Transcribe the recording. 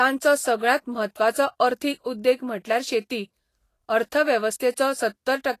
तांचो सगळ्यांत म्हत्वाचो अर्थीक उद्देग म्हटल्यार शेती, अर्थवेवस्थेचो सत्तर